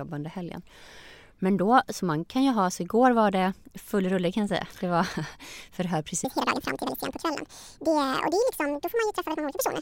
jobba under helgen. Men då, så man kan ju ha, så igår var det full rulle kan jag säga. Det var förhör precis hela dagen fram till väldigt sent på kvällen. Det, och det är liksom, då får man ju träffa väldigt många olika personer